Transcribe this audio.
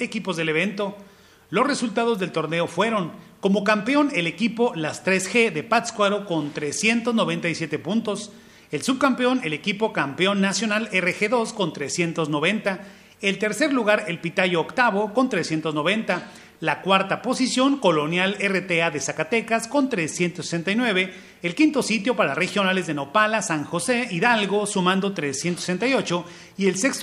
equipos del evento. Los resultados del torneo fueron, como campeón el equipo Las 3G de Pátzcuaro con 397 puntos, el subcampeón el equipo campeón nacional RG2 con 390, el tercer lugar, el Pitayo octavo con 390. La cuarta posición, Colonial RTA de Zacatecas con 369. El quinto sitio para regionales de Nopala, San José, Hidalgo, sumando 368. Y el sexto